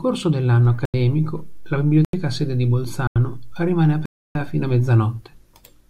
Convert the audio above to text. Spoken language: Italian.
corso dell'anno accademico la Biblioteca sede di Bolzano rimane aperta fino a mezzanotte.